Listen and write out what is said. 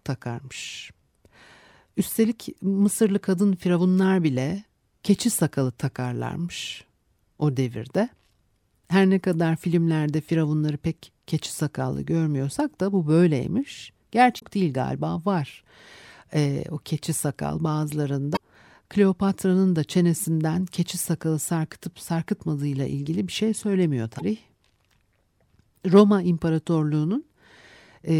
takarmış. Üstelik Mısırlı kadın firavunlar bile keçi sakalı takarlarmış o devirde. Her ne kadar filmlerde firavunları pek keçi sakallı görmüyorsak da bu böyleymiş. Gerçi yok değil galiba var e, o keçi sakal bazılarında. Kleopatra'nın da çenesinden keçi sakalı sarkıtıp sarkıtmadığıyla ilgili bir şey söylemiyor tarih. Roma İmparatorluğu'nun e,